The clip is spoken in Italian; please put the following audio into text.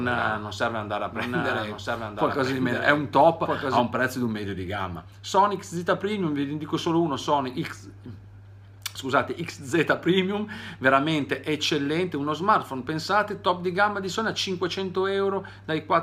regalo. Non, non serve andare a prendere qualcosa di meno, è un top a un prezzo di un medio di gamma. Sonic Z Premium, vi dico solo uno, Sonic X scusate, XZ Premium, veramente eccellente, uno smartphone, pensate, top di gamma di Sony a 500 euro, dai